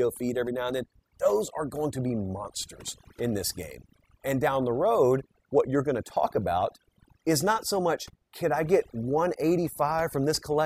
feed every now and then. Those are going to be monsters in this game. And down the road, what you're going to talk about is not so much could I get 185 from this